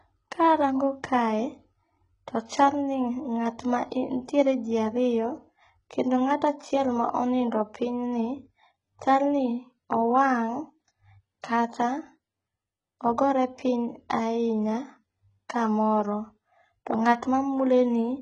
Karango kae, to chalni ngat nitiere ji ariyo, kendo nga't achiel ma onindi pinyni, chalni owang' kata ogore piny ahinya kamoro to nga't ma muleni